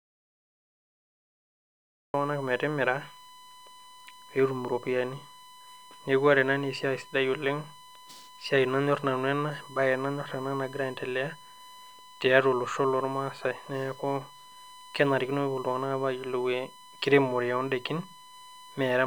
iltunganak metimira pee etum iropiyiani neeeku ore ena naa esiai sidai oleng` esiai nanyor nanu enaa ebae nanyor ena nagira ai endelea tiatua olosho loormaasai neeku kenarikino pee epuo iltunganak aapuo ayiolou enkiremore oo ndaikin mee